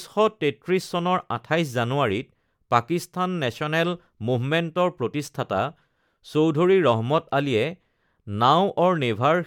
১৯৩৩ চনৰ ২৮ জানুৱাৰীত পাকিস্তান নেশ্যনেল মুভমেণ্টৰ প্ৰতিষ্ঠাতা চৌধুৰী ৰহমত আলীয়ে 'নাও অৰ নেভাৰ'